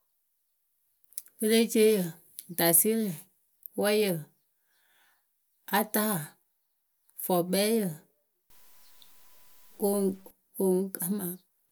Pereceeyǝ, dasirǝ, wɛɛyǝ, ataa, fɔkpɛyǝ,